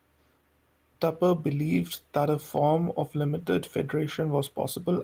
Tupper believed that a form of limited federation was possible